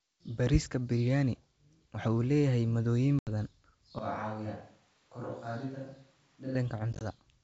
Bariiska Biryani waxa uu leeyahay maaddooyin badan oo caawiya kor u qaadida dhadhanka cuntada.